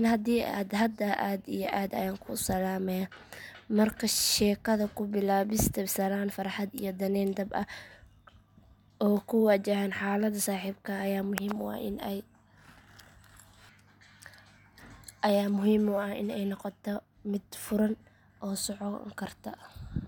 hadda aad iyo aad ayaan kuu salaamayaa markaa sheekada ku bilaabista salaan farxad iyo daneyn dhab ah oo ku wajahan xaaladda saaxiibka ayaa muhiim u ah in ay noqonto mid furan oo socon karta